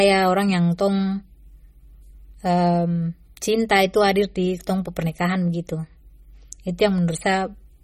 orang yang tong cinta itu hadir di tong pu pernikahan begitu, itu yang menurut sa,